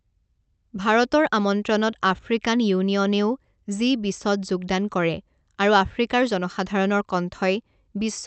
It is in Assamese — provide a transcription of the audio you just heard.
ভাৰতৰ আমন্ত্ৰণত আফ্ৰিকান ইউনিয়নেও জি বিছত যোগদান কৰে আৰু আফ্ৰিকাৰ জনসাধাৰণৰ কণ্ঠই বিশ্বৰ